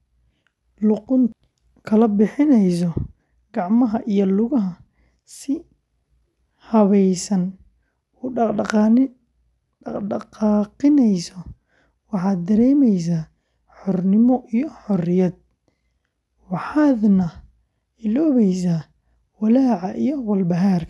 luqunta kala bixineyso, gacmaha iyo lugaha si habaysan u dhaqaaqineyso, waxaad dareemeysaa xornimo iyo xorriyad, waxaadna illoobaysaa walaaca iyo walbahaarka;